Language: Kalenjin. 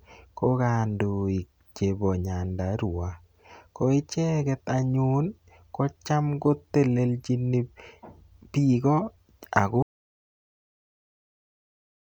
ko kandoik chebo Nyandarua. Ko icheget anyun kocham kotelelchini biik ago onibiichutet